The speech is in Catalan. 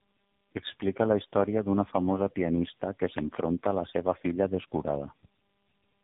Explica la història d'una famosa pianista que s'enfronta a la seva filla descurada.